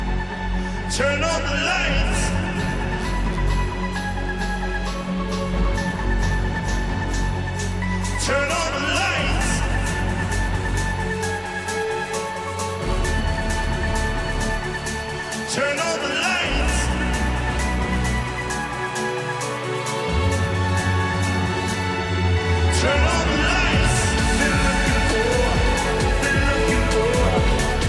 Turn on the lights!